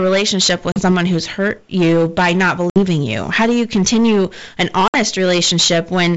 relationship with someone who's hurt you by not believing you? How do you continue an honest relationship when,